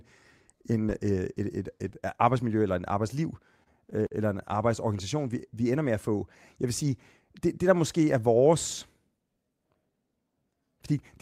en, øh, et, et, et arbejdsmiljø eller en arbejdsliv øh, eller en arbejdsorganisation, vi, vi ender med at få. Jeg vil sige, det, det der måske er vores fordi